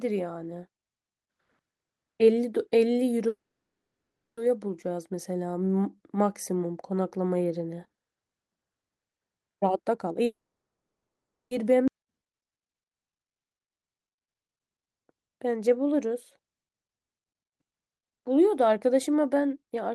yani? 50 do- 50 euroya bulacağız mesela m- maksimum konaklama yerine. Rahatta kal. Airbnb Bence buluruz. Buluyordu arkadaşıma ben ya